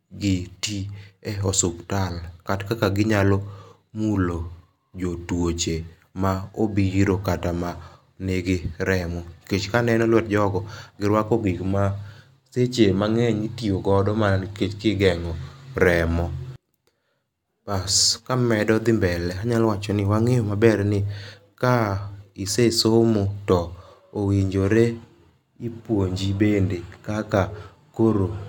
giti e osuptal kata kaka ginyalo mulo jotuoche ma obiro kata manigi remo. Nikech kaneno lwet jogo, girwako gik ma seche mang'eny itiyo go mana kigeng'o remo. Kamedo dhi mbele anyalo wacho ni wang'e maber ni ka ise somo owinjore ipuonji bende kaka koro